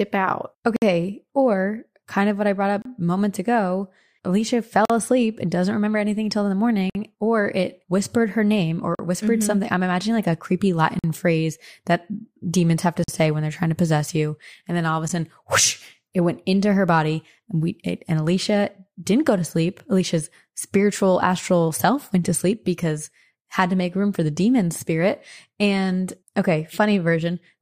dip out. Okay. Or kind of what I brought up moments ago, Alicia fell asleep and doesn't remember anything until in the morning, or it whispered her name or whispered mm-hmm. something. I'm imagining like a creepy Latin phrase that demons have to say when they're trying to possess you. And then all of a sudden, whoosh, it went into her body, and we it, and Alicia didn't go to sleep. Alicia's spiritual astral self went to sleep because had to make room for the demon spirit. And okay, funny version.